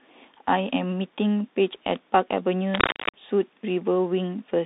I am meeting Page at Park Avenue Suites River Wing first